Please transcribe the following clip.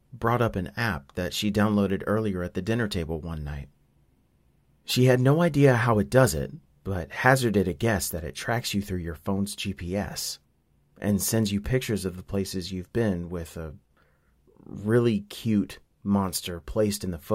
brought up an app that she downloaded earlier at the dinner table one night. She had no idea how it does it, but hazarded a guess that it tracks you through your phone's GPS and sends you pictures of the places you've been with a really cute monster placed in the